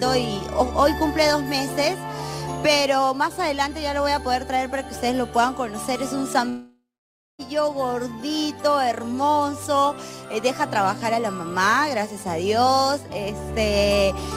y hoy cumple dos meses. Pero más adelante ya lo voy a poder traer para que ustedes lo puedan conocer. Es un zambito bello, gordito, hermoso. Eh, deja trabajar a la mamá, gracias a Dios. Este,